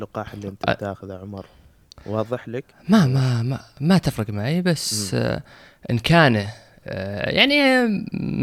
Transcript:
اللقاح اللي انت بتاخذه عمر؟ واضح لك؟ ما ما ما, ما تفرق معي بس آه ان كان آه يعني ما